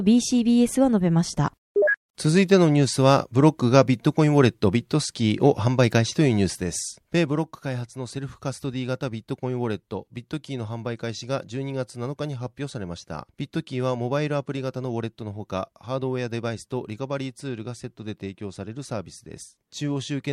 BCBS は述べました。続いてのニュースは、ブロックがビットコインウォレットビットスキーを販売開始というニュースです。米ブロック開発のセルフカストディ型ビットコインウォレットビットキーの販売開始が12月7日に発表されました。ビットキーはモバイルアプリ型のウォレットのほか、ハードウェアデバイスとリカバリーツールがセットで提供されるサービスです。中央集権